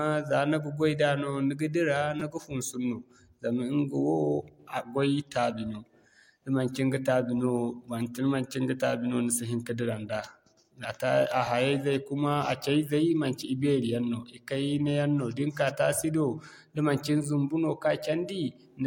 za ni ga goy da no ni ga dira, ni ga funsu no. Zama ɲgawo, a goy taabi no da manci ni ga taabi no, manci da manci ni ga taabi no ni si hin ka dira nda. a hayay zay kuma, a cayzai manci i beeri yaŋ no cee ikayna yaŋ no da ni ka taasi do da manci ni zumbu no ka candi, ni